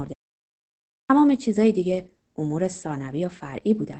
تمام چیزای دیگه امور ثانوی و فرعی بودند.